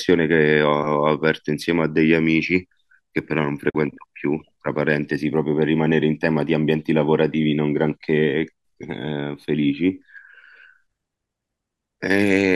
che ho aperto insieme a degli amici che però non frequento più, tra parentesi, proprio per rimanere in tema di ambienti lavorativi non granché eh, felici.